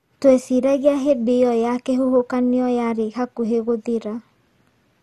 Tweciragia hĩndĩ ĩyo ya kĩhuhũkanio yarĩ hakuhĩ gũthira.